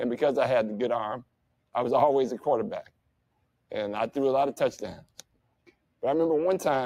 and because I had a good arm, I was always a quarterback. And I threw a lot of touchdowns. But I remember one time,